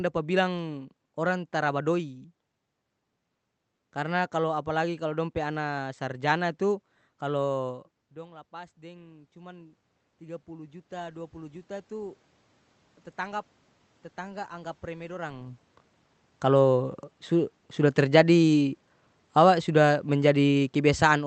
dapa bilang orang tara badoi karena kalo apalagi kalo dong pe ana sarjana tu kalo dong lapas deng cuman tiga puluh juta dua puluh juta tu tetanggap- tetangga anggap remeh dorang kalo su- suda terjadi awa suda menjadi kebiasaan